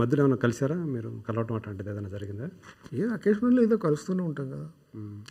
మధ్యలో ఏమైనా కలిసారా మీరు కలవటం అట్లాంటిది ఏదైనా జరిగిందా ఏ అకేషన్లో ఏదో కలుస్తూనే ఉంటాం కదా